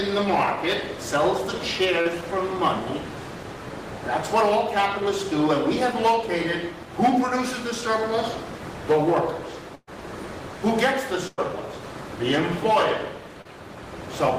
in the market, sells the shares for money, that's what all capitalists do, and we have located who produces the surplus? The worker. Who gets the surplus? The employer. So